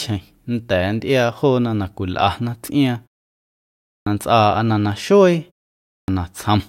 nnda̱a̱ nntꞌiaa joona na cwilꞌana tsꞌiaaⁿ na ntsꞌaa aa na naxuee natsjom